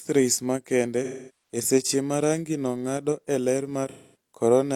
rays makende e seche ma rangino ng�ado e ler mag coronary